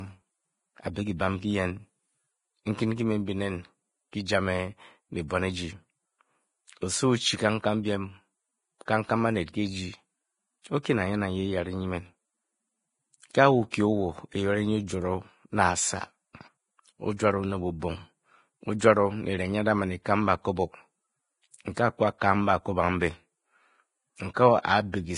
a-bi kyibam nkyi eyen nkyi me m|bi neen, nkyi eji ne bwan eji osowo o|chi kangkang byem, kangkang banet, o-kye nang yee nang yee eyane nyi emen a o|kye owo eyare nyi o|ware o ne asa, o-yware o ne bubong o-jware m bakobo ambe, a a|bi